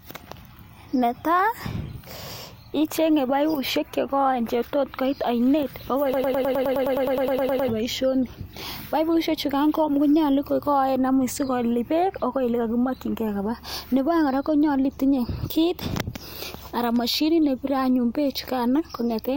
Ne tai ichenge paipushek che koen che tot koit ainet akoi boisionik, paipushek chukan konyolu kokoen sikoli beek akoi ole kimakinkei koba. Nebo aeng, kora konyolu itinye kiit anan mashinit nepire anyun beechukan kongete